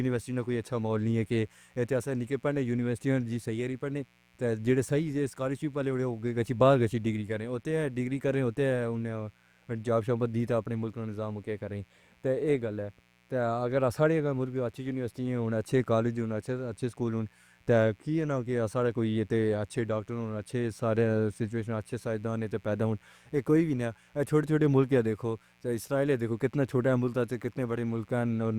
یونیورسٹی نہ کوئی اچھا ماحول نہیں ہے کہ یونیورسٹی کی صحیح پڑھی تے جو صحیح اسکالرشپ پالے ہوئے وہ کچھ باہر کچھ ڈگری کریں، اُتے ڈگری کریں، اُتے انہوں نے جاب شعبہ اپنے ملک کا نظام کریں تے یہ گال ہے اگر گھر میں اچھی یونیورسٹیز ہوئی ہیں، اچھے کالجوں میں اچھے اچھے سکولوں تاکہ اس کے آس پاس کوئی اچھے ڈاکٹرز ہونے اچھے سارے سیچوئیشن اچھے سائنس دان پیداشون۔ ایک کوئی بھی نہیں چھوٹے چھوٹے ملک کیا دیکھو تو اسرائیل دیکھو کتنے چھوٹے ملک تھا، کتنے بڑے ملک ہے